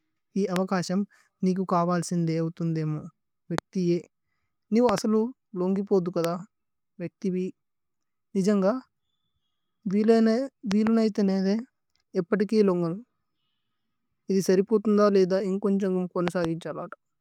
ഇ। അവകശമ് നികു കാവലസിന്ദേ ഉഥുന്ധേമു। വേക്ഥി നിവു അസലു ലോന്ഗിപോഥു കദ വേക്ഥി നിജമ്ഗ വീലു നൈഥ നേ ഥേ। ഏപ്പതികേ ലുന്ഗനു ഇദി സരിപുഥുന്ദ ഓലേധ। ഇന്കുന്ഛന്ഗമ് കോന്ന സഗിന്ഛലത।